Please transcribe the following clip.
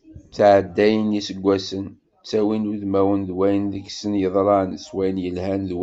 Ttɛeddayen yiseggasen, ttawin udmawen d wayen deg-sen yeḍran, s wayen yelhan d